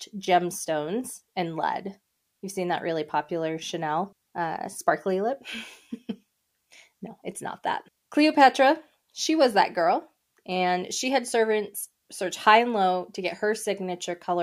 gemstones and lead. You've seen that really popular Chanel uh, sparkly lip. no, it's not that. Cleopatra, she was that girl, and she had servants search high and low to get her signature color